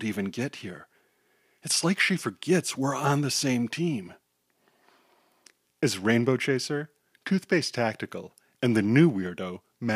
even get here. It's like she forgets we're on the same team. As Rainbow Chaser, Toothpaste Tactical, and the new weirdo,